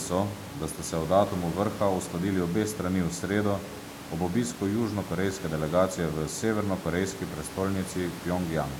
so, da sta se o datumu vrha uskladili obe strani v sredo ob obisku južnokorejske delegacije v severnokorejski prestolnici Pjongjang.